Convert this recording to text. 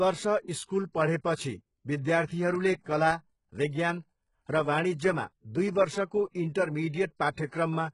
वर्ष स्कुल पढेपछि विद्यार्थीहरूले कला, विज्ञान र वाणिज्यमा दुई वर्षको इन्टरमिडिएट पाठ्यक्रममा